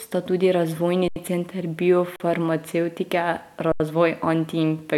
sta tudi Razvojni center biofarmacevtike Razvoj